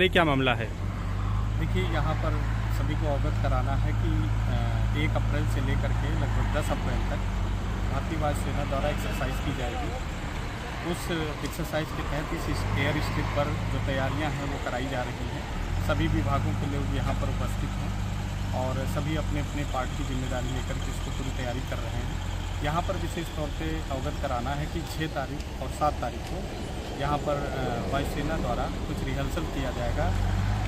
रही क्या मामला है देखिए यहाँ पर सभी को अवगत कराना है कि एक अप्रैल से लेकर के लगभग दस अप्रैल तक भारतीय वायुसेना द्वारा एक्सरसाइज की जाएगी उस एक्सरसाइज के तहत इस एयर स्ट्रिप पर जो तैयारियां हैं वो कराई जा रही हैं सभी विभागों के लोग यहाँ पर उपस्थित हैं और सभी अपने अपने पार्ट की जिम्मेदारी लेकर के इसको पूरी तैयारी कर रहे हैं यहाँ पर विशेष तौर पे अवगत कराना है कि छः तारीख और सात तारीख को यहाँ पर वायुसेना द्वारा कुछ रिहर्सल किया जाएगा